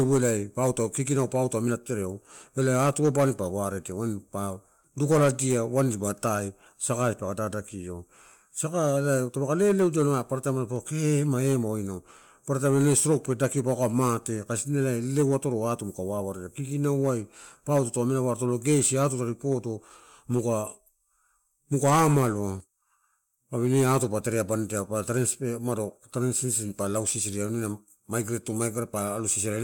elai pauto kikinauai, pauto mena tereo ela atu abani pa waredia wain pa dukaladia wain atae saka peke dadakio. Saka elai taupaka leleudia ela paparataim paua. Kee ema ema uaina u, paparataim ine strok pe dakio pau pa mate, kasi ine leleu atoro atu muka wawaredia, kikinauai pau tato amela ua, are talo gesi atu tadi podo? Muka-muka amaloa, aniani eh atu pa tere abanidia, pa trenspe umado trensisin, pa lau sisiri maigret tu maigra alo sisiri wain